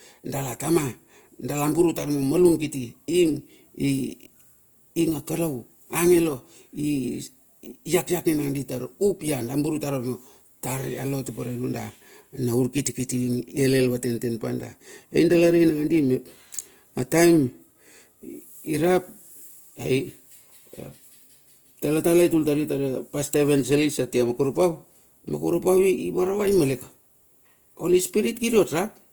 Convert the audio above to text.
dala tama, dala buru tar ma malum kiti ing a kalou angelo i iakiak ki nadi mep upia da burutarono tar ia lo tupere na urkiti kiti ing ielel vat tenten pa da pi dala rei nangadi mep ataem irap talatala itultari tar pasta evangelis at makurapau ivaravai malet holi spirit kiriot rap.